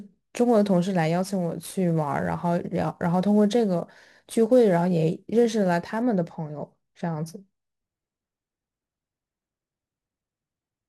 中国的同事来邀请我去玩儿然后聊，然后通过这个聚会，然后也认识了他们的朋友，这样子。